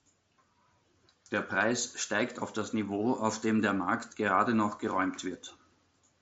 Der Preis steigt auf das Niveau, auf dem der Markt gerade noch geräumt wird.